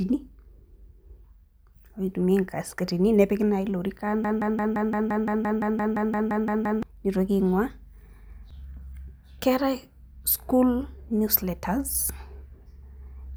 neitumiai ingasetini nepiki naa ilorikan neitoki aing'waa. Keata school news letters